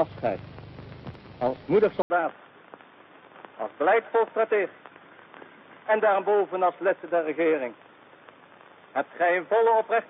afscheid. Als moedig soldaat, als beleidvol en daarboven als lid der regering hebt gij in volle oprechtheid